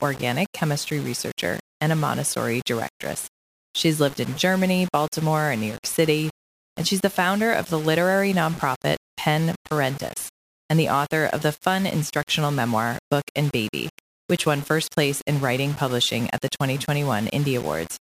organic chemistry researcher and a Montessori directress. She's lived in Germany, Baltimore, and New York City, and she's the founder of the literary nonprofit Pen Parentis and the author of the fun instructional memoir Book and Baby, which won first place in writing publishing at the 2021 Indie Awards.